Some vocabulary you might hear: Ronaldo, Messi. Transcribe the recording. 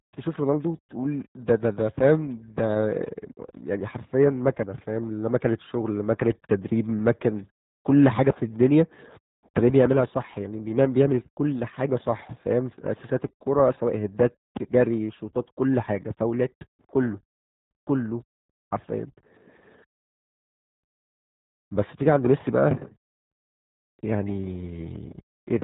تشوف رونالدو تقول ده ده ده فاهم ده يعني حرفيا مكنه فاهم لا مكنه شغل لا مكنه تدريب مكنه كل حاجه في الدنيا تلاقيه بيعملها صح يعني بيعمل بيعمل كل حاجه صح فاهم في اساسات الكره سواء هدات جري شوطات كل حاجه فاولات كله كله حرفيا بس تيجي عند ميسي بقى يعني ايه ده